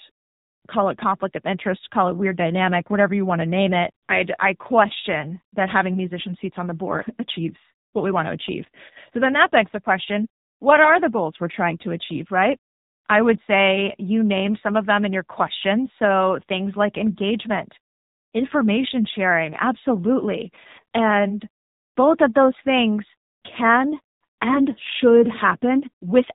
call it conflict of interest, call it weird dynamic, whatever you want to name it, I'd, i question that having musician seats on the board achieves what we want to achieve. So then that begs the question what are the goals we're trying to achieve, right? I would say you named some of them in your question. So things like engagement, information sharing, absolutely. And both of those things can and should happen without